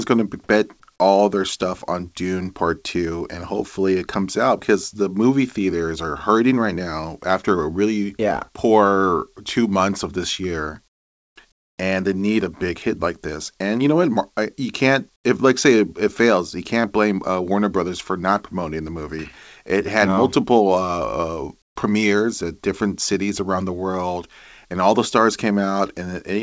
going to bet all their stuff on Dune Part Two, and hopefully it comes out because the movie theaters are hurting right now after a really yeah. poor two months of this year and they need a big hit like this. And you know what? You can't if like say it, it fails, you can't blame uh, Warner Brothers for not promoting the movie. It had no. multiple uh, uh, premieres at different cities around the world, and all the stars came out, and, uh, and you